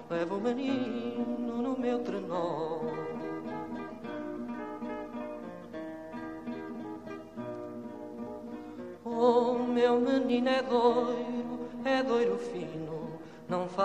levo o menino no meu trenó. meu menino é doiro, é doiro fino. Não